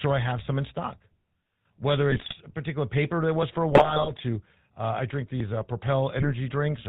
sure I have some in stock whether it's a particular paper that was for a while to uh, I drink these uh, Propel energy drinks,